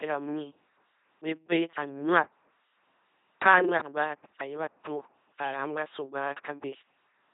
ganyi, byi be a-nwad a a nwad gbad, a-yip a-tuu a-ram. Kasu gbad,